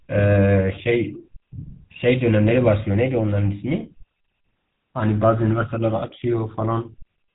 eee, şey şey dönemleri başlıyor. Neydi onların ismi? Hani bazı üniversiteler açıyor falan.